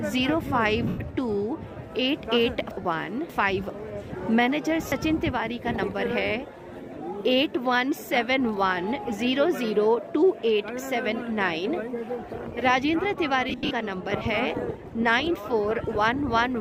zero five two eight eight one five manager Sachin Tiwari का number है eight one seven one zero zero two eight seven nine Rajendra Tiwari ji का number है nine four one one